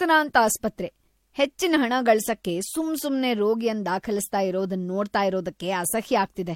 ಹೆಸರಾಂತ್ ಆಸ್ಪತ್ರೆ ಹೆಚ್ಚಿನ್ ಹಣನ್ ಗಳ್ಸಸಕ್ಕೆ ಸುಮ್ ಸುಮ್ನೆ ರೋಗಿಯನ್ ದಾಖಲಿಸ್ತಾ ಇರೋದನ್ ನೋಡ್ತಾ ಇರೋದಕ್ಕೆ ಅಸಹ್ಯ ಆಗ್ತಿದೆ.